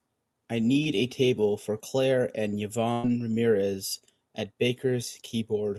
I need a table for clare and yvonne ramirez at Baker's Keyboard